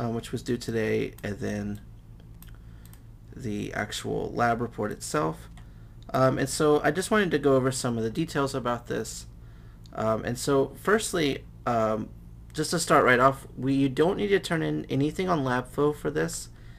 um, which was due today, and then the actual lab report itself. Um, and so I just wanted to go over some of the details about this. Um, and so firstly, um, just to start right off, we you don't need to turn in anything on LabFlow for this,